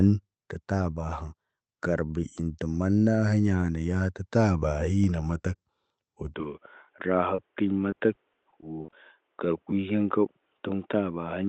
tə taabahaŋg. Karbisiŋg tumanna haɲa, hana yaatək taaba hiina matak. Wodo, rahab kiɲ matak, wo kalkujiŋg kaw tum taaba haɲa,